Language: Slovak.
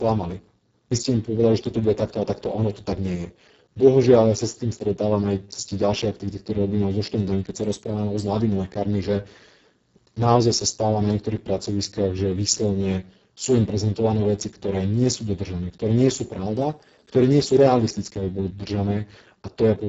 klamali. Vy ste im povedali, že toto bude takto a takto, ono to tak nie je. Bohužiaľ, ja sa s tým stretávam aj cez tie ďalšie aktivity, ktoré robíme so študentami, keď sa rozprávam, alebo s mladými lekármi, že naozaj sa stáva na niektorých pracoviskách, že výslovne sú im prezentované veci, ktoré nie sú dodržané, ktoré nie sú pravda, ktoré nie sú realistické, aby boli dodržané a to ja